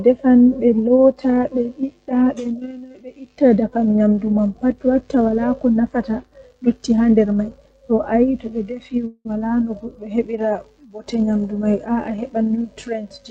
mi wadda ndiyam mi